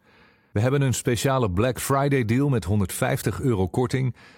We hebben een speciale Black Friday deal met 150 euro korting.